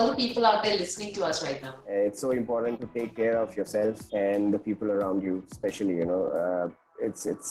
the people out there listening to us right now. Uh, it's so important to take care of yourself and the people around you, especially you know. Uh, it's, it's